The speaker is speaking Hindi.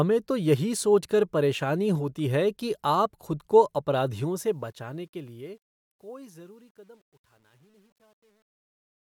हमें तो यही सोचकर परेशानी होती है कि आप खुद को अपराधियों से बचाने के लिए कोई ज़रूरी कदम उठाना ही नहीं चाहते हैं।